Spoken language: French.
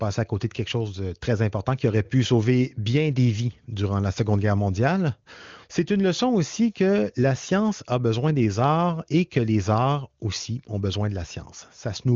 passés à côté de quelque chose de très important qui aurait pu sauver bien des vies durant la Seconde Guerre mondiale. C'est une leçon aussi que la science a besoin des arts et que les arts aussi ont besoin de la science. Ça se